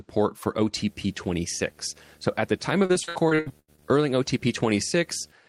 support for OTP 26. So, at the time of this recording, Erlang OTP 26